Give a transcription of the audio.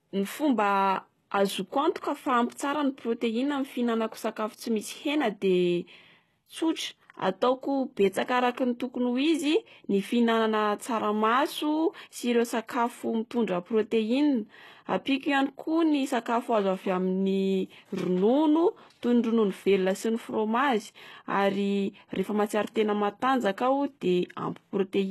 Ny fomba azoako antoka fa ampy tsara ny proteinina amin'ny fihinanako sakafo tsy misy hena de tsotra ataoko betsaka araka ny tokony ho izy ny fihinana tsaramaso sy ireo sakafo mitondra proteinina, ampiako ihany koa ny sakafo azo avy amin'ny ronono toy ny ronono velona sy ny fromazy, ary rehefa mahatsiaro tena matanjaka aho de ampy proteinina